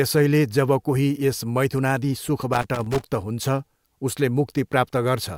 त्यसैले जब कोही यस मैथुनादि सुखबाट मुक्त हुन्छ, उसले मुक्ति प्राप्त गर्छ,